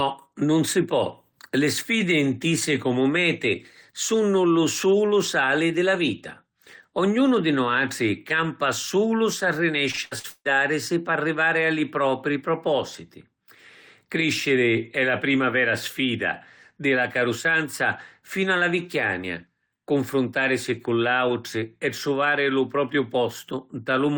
No. Nun si pò. Li sfidi ntisi comu meti sunnu lu sulu sali di la vita. Ognunu di nuatri campa sulu s’arrinesci a sfidarisi p’arrivari a li propri propositi. Crisciri è la prima vera sfida, di la carusanza finu a la vicchiania. Cunfruntarisi cu l’autri e truvari lu proprio postu nta lu